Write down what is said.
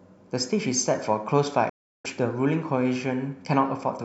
the stage is set for a close fight which the ruling coalition cannot afford to